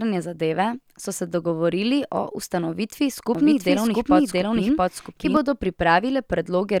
zadeve, so se dogovorili o ustanovitvi skupnih delovnih podskupin, ki bodo pripravile predloge